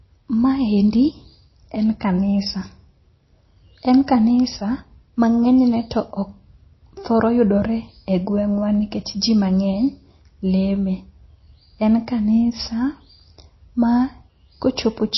Maendi en kanisa, en kanisa mang'enyne to thoro yudore e gweng'wa nikech ji mang'eny leme. En kanisa ma kochopo